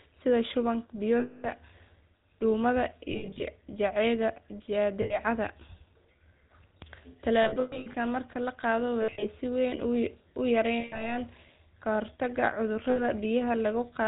shuban biyoodka, duumada, iyo jadeecada. Tallaabooyinkan marka la qaato waxay si weyn u yareynayaan khatarta cudurrada biyaha laga